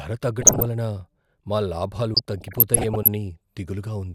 ధర తగ్గడం వలన మా లాభాలు తగ్గిపోతాయేమోనని దిగులుగా ఉంది.